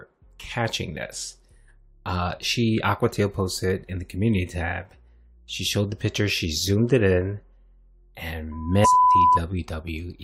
catching this. Uh, she Teal posted in the community tab. She showed the picture. She zoomed it in, and man, the WWE